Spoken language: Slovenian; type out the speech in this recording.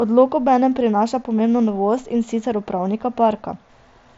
Odlok obenem prinaša pomembno novost, in sicer upravnika parka.